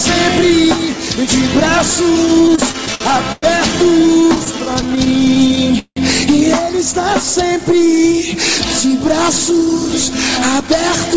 sempre de braços abertos pra mim. E Ele está sempre de braços abertos